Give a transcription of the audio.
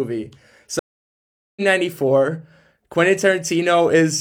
movie. So 1994. Quentin Tarantino is